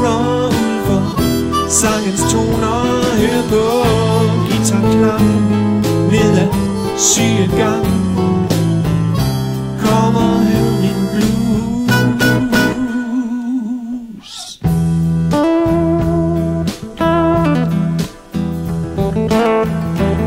ud for sangens toner Hør på guitarklangen ned ad sygegangen Kommer